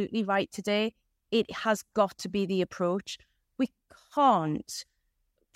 right today. It has got to be the approach. We can't